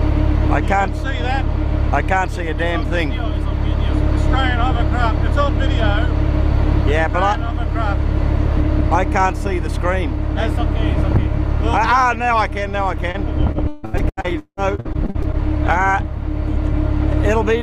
I can't see that. I can't see a damn thing. Video, it's on video. Australian hovercraft. It's on video. Yeah, but I. I can't see the screen. That's okay. It's okay. ah, ah now I can. Now I can. Okay, so. Uh, it'll be